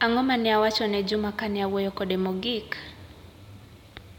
Ag'o mane ne awacho ne juma kane awuoyo kode mogik?